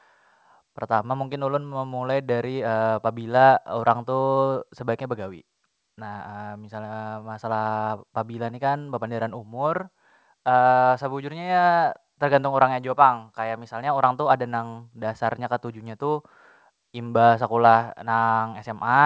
pertama mungkin ulun memulai dari pabila urang tu sebaiknya begawi misalnya masalah pabila ni kan bepanderan umur sebujurnya tergantung orangnya jua pang kaya misalnya urang tu ada nang dasarnya ketuju nya tu imbah sekulah nang sma-